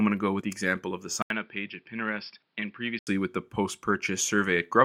ago with the example of the sign up page at Pinterest and previously with the post purchase survey at